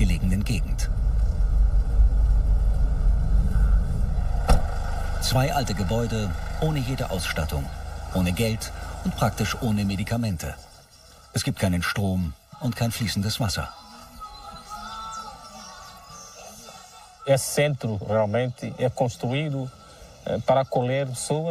abgelegenen Gegend. Zwei alte Gebäude, ohne jede Ausstattung, ohne Geld und praktisch ohne Medikamente. Es gibt keinen Strom und kein fließendes Wasser. É centro realmente é construído eh, para acolher pessoas